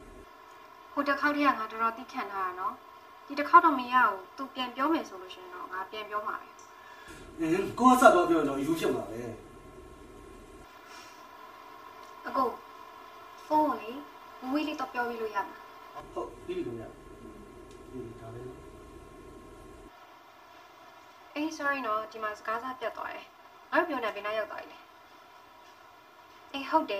ဟိုတစ်ခေါက်တည်းကငါတော်တော်သိခံထားတာနော်ဒီတစ်ခေါက်တော့မရဘူး तू ပြန်ပြောမယ်ဆိုလို့ရှင်တော့ငါပြန်ပြောမှာပဲဟင်းကိုကစတော့ပြောရင်တော့ယူဖြစ်မှာပဲအကိုဖုန်းကိုလေဝီလေးတော့ပြောပြီးလို့ရမှာဟုတ်ပြီးပြီလို့ရပြီဒါပဲအေး sorry နော်ဒီမှာစကားစပြတ်သွားတယ်ငါတို့ပြောနေဘယ်နှရောက်သွားပြီလဲအေးဟုတ်တ